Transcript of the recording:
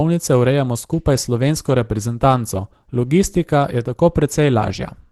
vozovnice urejamo skupaj s slovensko reprezentanco, logistika je tako precej lažja.